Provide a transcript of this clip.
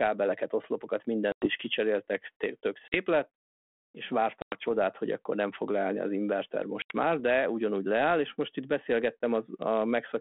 kábeleket, oszlopokat, mindent is kicseréltek, tök szép lett, és vártam csodát, hogy akkor nem fog leállni az inverter most már, de ugyanúgy leáll, és most itt beszélgettem az, a megszakító